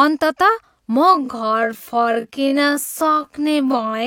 अन्ततः म घर फर्किन सक्ने भएँ